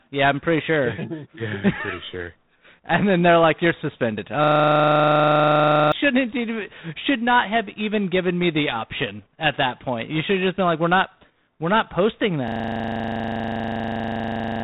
yeah, I'm pretty sure." yeah, I'm pretty sure. and then they're like, "You're suspended." I shouldn't should not have even given me the option at that point. You should have just been like, "We're not, we're not posting that.